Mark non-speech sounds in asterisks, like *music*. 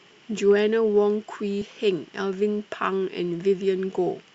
*noise* Joanna Wong Quee Heng Alvin Pang and Vivien Goh